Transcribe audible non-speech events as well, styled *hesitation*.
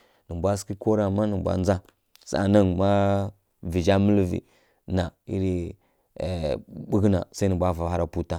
mbwa sǝghǝ ko bama nǝ mbwa ndza saˈa nan má vǝzha mǝlǝvǝ na irǝ *hesitation* ɓughǝ na sai mbwa gha fara pu twa